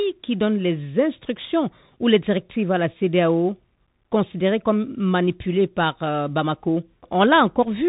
qui donne les instructions ou les directives à la CDAO, considérées comme manipulées par Bamako On l'a encore vu